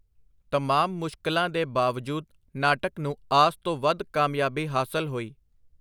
ਤਮਾਮ ਮੁਸ਼ਕਲਾਂ ਦੇ ਬਾਵਜੂਦ ਨਾਟਕ ਨੂੰ ਆਸ ਤੋਂ ਵਧ ਕਾਮਯਾਬੀ ਹਾਸਲ ਹੋਈ.